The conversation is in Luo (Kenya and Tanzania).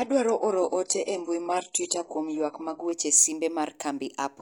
adwaro oro ote e mbui mar twita kuom ywak mag weche simbe mar kambi apple